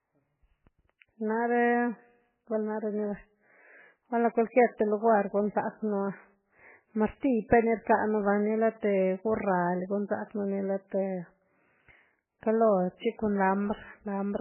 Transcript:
Nare val nare ni va, bal nacualquier th lugar gun zack nú ha, martill pa ni rcka nú va nila th gurral’y gun zack nú nila th caloo, tchi cun lambr